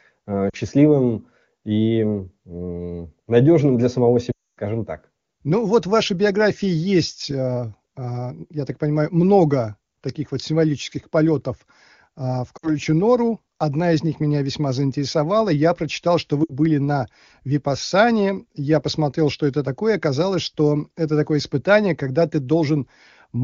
а, счастливым и надежным для самого себя, скажем так. Ну вот в вашей биографии есть, а, я так понимаю, много таких вот символических полетов а, в кроличью нору. Одна из них меня весьма заинтересовала. Я прочитал, что вы были на Випассане. Я посмотрел, что это такое. Оказалось, что это такое испытание, когда ты должен